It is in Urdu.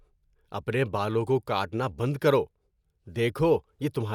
اپنے بالوں کو کاٹنا بند کرو۔ دیکھو، یہ تمہارے